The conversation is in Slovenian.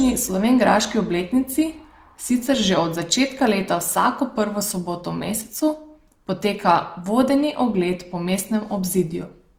slovenjgraški obletnici sicer že od začetka leta vsako prvo soboto v mesecu poteka vodeni ogled po mestnem obzidju.